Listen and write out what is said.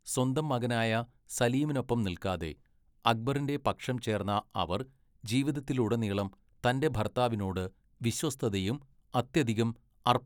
സ്വന്തം മകനായ സലീമിനൊപ്പം നിൽക്കാതെ അക്ബറിന്റെ പക്ഷം ചേർന്ന അവർ ജീവിതത്തിലുടനീളം തന്റെ ഭർത്താവിനോട് വിശ്വസ്തയും അത്യധികം